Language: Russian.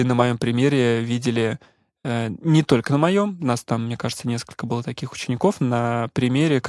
на моем примере видели э, не только на моем, нас там, мне кажется, несколько было таких учеников, на примере